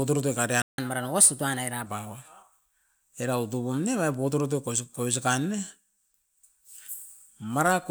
boutoroto karian mara mokosipai naira baua. Era o tupum ne apai botoro tu koiso koiso kain ne, mara